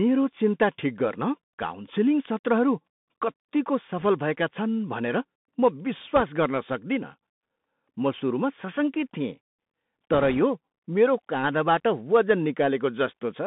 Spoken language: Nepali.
मेरो चिन्ता ठिक गर्न काउन्सिलिङ सत्रहरू कत्तिको सफल भएका छन् भनेर म विश्वास गर्न सक्दिनँ। म सुरुमा सशङ्कित थिएँ, तर यो मेरो काँधबाट वजन निकालेको जस्तो छ।